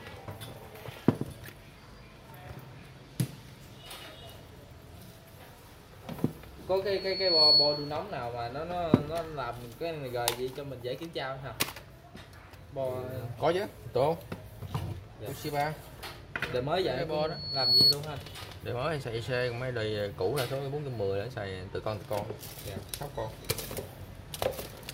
có cái cái cái bo bo đu nóng nào mà nó nó nó làm cái này gờ gì cho mình dễ kiểm tra không hả bo có chứ tụi không dạ. Toshiba đời mới vậy cái bo đó làm gì luôn anh đời mới xài xe, mấy đời cũ là số 410 để xài từ con từ con dạ. sóc con